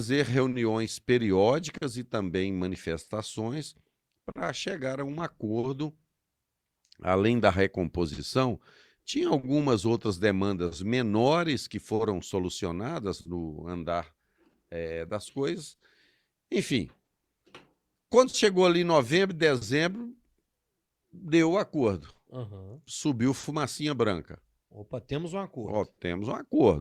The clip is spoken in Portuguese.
fazer reuniões periódicas e também manifestações para chegar a um acordo. Além da recomposição, tinha algumas outras demandas menores que foram solucionadas no andar é, das coisas. Enfim, quando chegou ali novembro, dezembro, deu o acordo. Uhum. Subiu fumacinha branca. Opa, temos um acordo. Ó, temos um acordo.